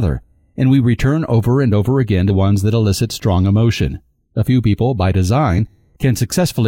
another, and we return over and over again to ones that elicit strong emotion. A few people, by design, can successfully